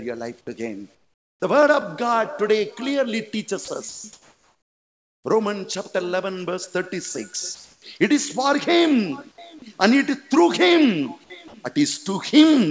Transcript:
your life to Him. The Word of God today clearly teaches us. Romans chapter 11, verse 36. It is for Him and it is through Him. It is to Him